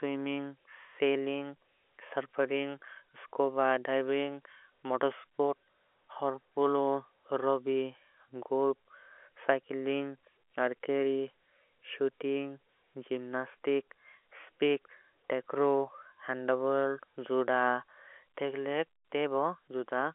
swimming sailing surfing scuba diving skiing motorsports horse polo rugby golf cycling archery shooting gymnastics sepak takraw handball judo taekwondo tebo juda